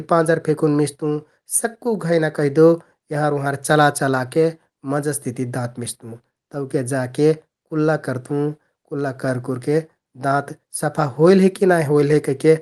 पाँजर फेकुन मिस्तुँ । सक्कु घैंना कहिदेउ यहँर उहँर चला चलाके मजस तिति दाँत मिस्तुँ तौके जाके कुल्ला करतुँ । कुल्ला करकुरके दाँत सफा होइल हे कि नाइ होइल हे कहिके